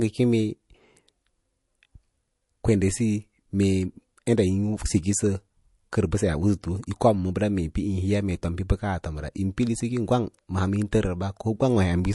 ngə keme kwende siye mee yaɗɗa yin sikisə kər mbaseyaa usuth kob hesa putu mee yin hiiya tom bəkaa tomra, yin pidyi siki gwang ma hara yin tərsə ba gwang ma emɓisa